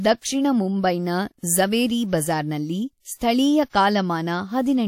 ದಕ್ಷಿಣ ಮುಂಬೈನ ಝವೇರಿ ಬಜಾರ್‌ನಲ್ಲಿ ಸ್ಥಳೀಯ ಕಾಲಮಾನ